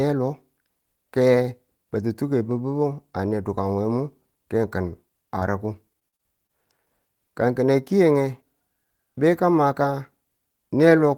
ne lo ke batttutuke bbubu a ne dukan ngu ke ki̱n a rukong, ka ki̱n a kiye be ka maka ne lo